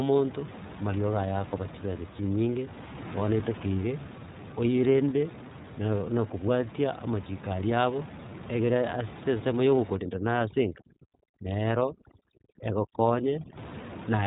omonto, amariogo aye akoba chibesa chinyinge, bono etakeire oyerende naa nakobwatia amachiko aria abo, egere ase ensemo ya ogokorenda naase enka, neroo egokonye, naye